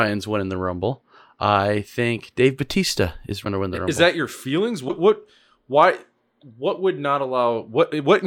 Bryan's winning the Rumble. I think Dave Batista is going to win the Rumble. Is that your feelings? What what why what would not allow what what in